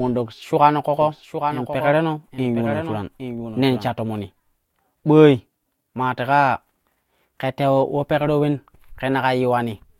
manɗok shukano ƙoƙo in in pekro no in yuno shuran nen sha tomoni ɓooi maa teka ya ke towe wo pekro wen ke naka yiwani